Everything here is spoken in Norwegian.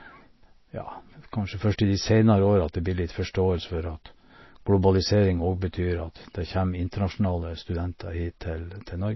Ja, kanskje først i de seinere år at det blir litt forståelse for at globalisering óg betyr at det kjem internasjonale studenter hit til til Norge.